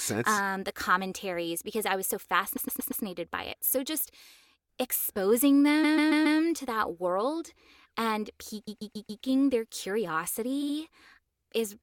sense. Um, the commentaries because I was so fascinated by it. So just exposing them to that world and piquing their curiosity is